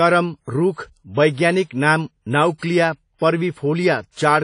करम रुख, वैज्ञानिक नाम नाउक्लिया पर्विफोलिया